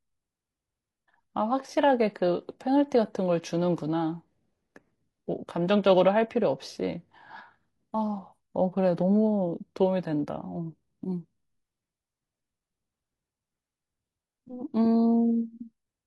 아, 확실하게 그 페널티 같은 걸 주는구나. 뭐 감정적으로 할 필요 없이. 아, 어, 그래. 너무 도움이 된다. 어, 음, 음,